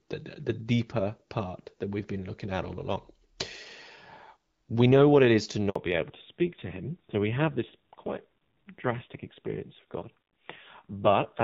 the, the deeper part that we've been looking at all along. We know what it is to not be able to speak to Him, so we have this quite drastic experience of God. But